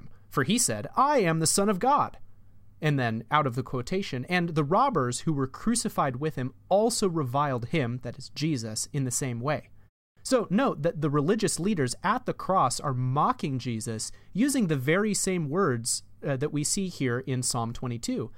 For he said, I am the Son of God. And then out of the quotation, and the robbers who were crucified with him also reviled him, that is Jesus, in the same way. So note that the religious leaders at the cross are mocking Jesus using the very same words uh, that we see here in Psalm 22.